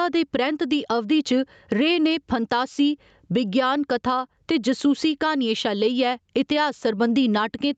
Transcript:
दे परैंत्त दी अवधि च, रे ने फंतासी, विज्ञान कथा ते जसूसी क्हानियें शा लेइयै इतिहास सरबंधी नाटकें